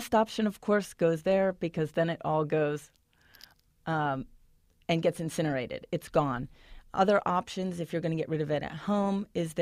option, of course, goes there because then it all goes um, and gets incinerated. It's gone. Other options, if you're going to get rid of it at home, is